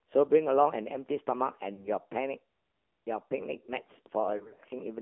so bring along an empty stomach and your panic your picnic mats for a relaxing evening